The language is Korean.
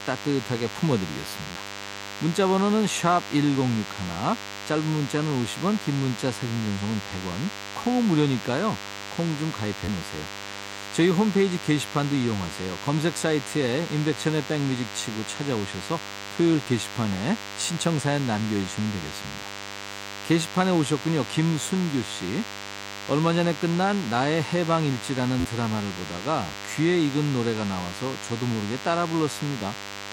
따뜻하게 품어드리겠습니다. 문자 번호는 샵 1061, 짧은 문자는 50원, 긴 문자 사진 전송은 100원, 콩은 무료니까요. 콩 좀 가입해 놓으세요. 저희 홈페이지 게시판도 이용하세요. 검색 사이트에 인백천의 백뮤직 치고 찾아오셔서 토요일 게시판에 신청 사연 남겨주시면 되겠습니다. 게시판에 오셨군요. 김순규 씨. 얼마 전에 끝난 나의 해방일지라는 드라마를 보다가 귀에 익은 노래가 나와서 저도 모르게 따라 불렀습니다.